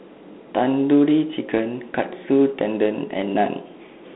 Tandoori Chicken Katsu Tendon and Naan